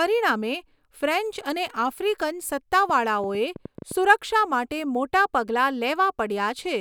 પરિણામે, ફ્રેન્ચ અને આફ્રિકન સત્તાવાળાઓએ સુરક્ષા માટે મોટાં પગલાં લેવાં પડ્યાં છે.